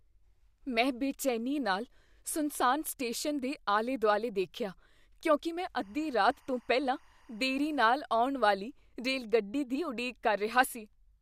ਮੈਂ ਬੇਚੈਨੀ ਨਾਲ ਸੁੰਨਸਾਨ ਸਟੇਸ਼ਨ ਦੇ ਆਲੇ ਦੁਆਲੇ ਦੇਖਿਆ ਕਿਉਂਕਿ ਮੈਂ ਅੱਧੀ ਰਾਤ ਤੋਂ ਪਹਿਲਾਂ ਦੇਰੀ ਨਾਲ ਆਉਣ ਵਾਲੀ ਰੇਲਗੱਡੀ ਦੀ ਉਡੀਕ ਕਰ ਰਿਹਾ ਸੀ